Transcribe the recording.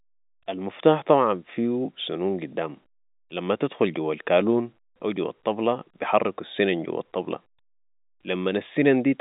المفتاح طبعاً فيو سنون قدام لما تدخل جوة الكالون أو جوة الطبلة بيحركو سنن جوة الطبلة لمن السنن دي